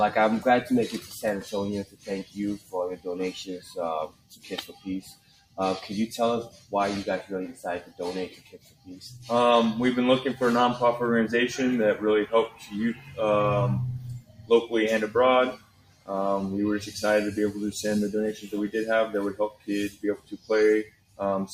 like I'm glad to make it to San Antonio to thank you for your donations um, to Kits for Peace. Uh, can you tell us why you guys really decided to donate to Kits for Peace? Um, we've been looking for a nonprofit organization that really helps youth um, locally and abroad. Um, we were just excited to be able to send the donations that we did have that would help kids be able to play um,